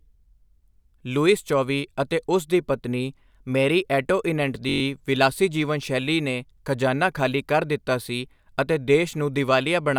Louis ਚੌਵੀ ਅਤੇ ਉਸ ਦੀ ਪਤਨੀ ਮੇਰੀ ਐਟੋਇਨੇਂਟ ਦੀ ਵਿਲਾਸੀ ਜੀਵਨ ਸ਼ੈਲੀ ਨੇ ਖਜ਼ਾਨਾ ਖਾਲੀ ਕਰ ਦਿੱਤਾ ਸੀ ਅਤੇ ਦੇਸ਼ ਨੂੰ ਦੀਵਾਲੀਆ